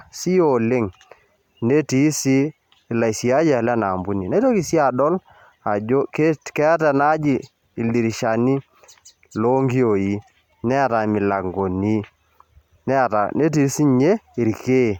si oleng netii si laisiayak lenaampuni naitoki adol ajo keeta enaaji ildirishani lonkiyoi neeta milankoni netiibsinye irkiek.